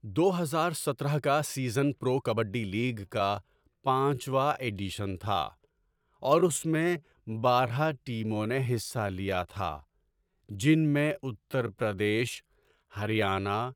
دو ہزار ستارہ کا سیزن پرو کبڈی لیگ کا پانچواں ایڈیشن تھا، اور اس میں بارہ ٹیموں نے حصہ لیا تھا، جن میں اتر پردیش، ہریانہ،